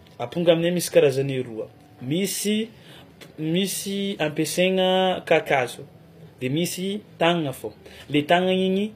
amponga aminay misy karazany roa: misy p- misy ampiasaigna kakazo de misy tàgnana fao le tàgnana igny